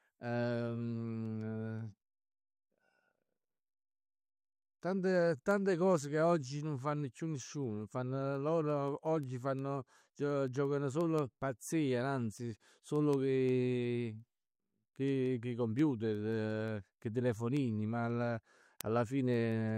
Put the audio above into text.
Tante, tante cose che oggi nun fann chiù nisciun, nun fanno loro, oggi fanno loro giocano solo, pazzeano anzi solo cu 'e, cu 'e computer, cu 'e telefonini. Ma alla fine